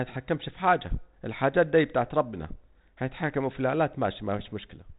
ميتحكمش في حاجة، الحاجات دي بتاعت ربنا، هيتحكموا في الآلات ماشي مفيش مشكلة